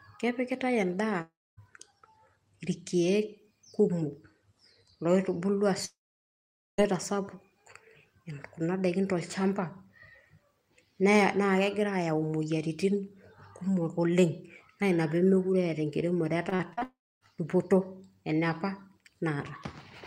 kepikitae endaa irkeek kumok. Loitubulu loitasapuk kuna daiki tolchamba, na kegira ayau imoyiaritin kumok oleng'. Na ina pemekure eata enkiremore etaata dupoto, eneepa naata.